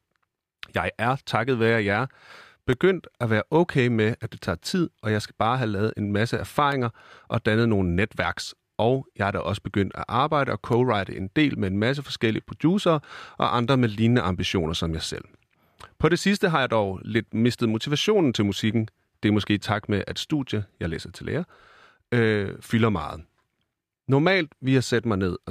Jeg er, takket være jer, begyndt at være okay med, at det tager tid, og jeg skal bare have lavet en masse erfaringer og dannet nogle netværks. Og jeg er da også begyndt at arbejde og co-write en del med en masse forskellige producer og andre med lignende ambitioner som jeg selv. På det sidste har jeg dog lidt mistet motivationen til musikken. Det er måske i takt med, at studie, jeg læser til lærer, øh, fylder meget. Normalt vil jeg sætte mig ned og